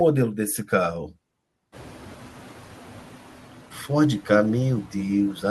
modelo desse carro? Ford Ka, meu Deus,